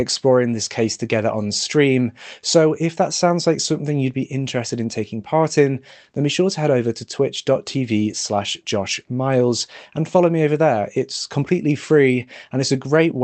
exploring this case together on stream, so if that sounds like something you'd be interested in taking part in, then be sure to head over to twitch.tv slash joshmiles and follow me over there. It's completely free, and it's a great